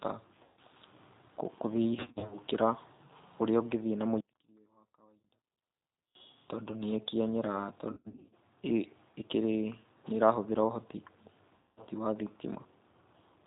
gũthiĩ ihenya gũkĩra ũrĩa ũngĩthiĩ na mũithikiri ũyũ wa kawaida, tondũ nĩakĩenyeraga tondũ ĩkĩrĩ nĩrahũthĩra ũhoti ũhoti wa thitima.